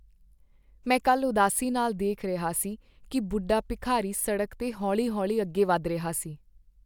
ਮੈਂ ਕੱਲ੍ਹ ਉਦਾਸੀ ਨਾਲ ਦੇਖ ਰਿਹਾ ਸੀ ਕਿ ਬੁੱਢਾ ਭਿਖਾਰੀ ਸੜਕ 'ਤੇ ਹੌਲੀ ਹੌਲੀ ਅੱਗੇ ਵੱਧ ਰਿਹਾ ਸੀ